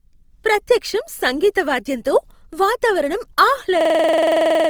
ప్రత్యక్షం సంగీత వాద్యంతో వాతావరణం ఆహ్లాదంగా